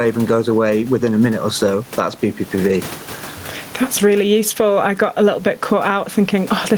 wave and goes away within a minute or so, that's BPPV. That's really useful. I got a little bit caught out thinking, oh, this